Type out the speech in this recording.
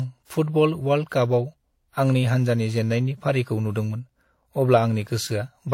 football world कापआव आंनि हान्जानि जेन्नायनि फारिखौ नुदोंमोन अब्ला आंनि गोसोआ